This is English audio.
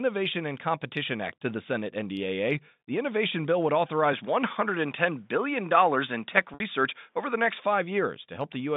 Innovation and Competition Act to the Senate NDAA. The innovation bill would authorize $110 billion in tech research over the next five years to help the U.S.